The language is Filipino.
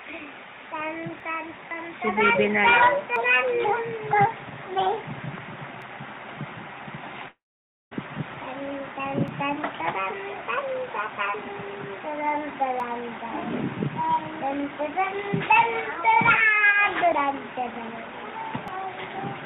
tan, tan, tan,